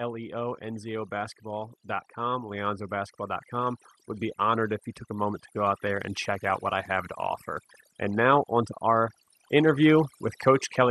leonzobasketball.com, leonzobasketball.com. Would be honored if you took a moment to go out there and check out what I have to offer. And now, on to our interview with Coach Kelly